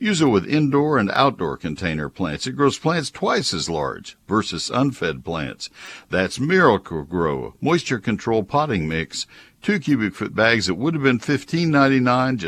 Use it with indoor and outdoor container plants. It grows plants twice as large versus unfed plants. That's Miracle-Gro Moisture Control Potting Mix two cubic foot bags that would have been $15.99,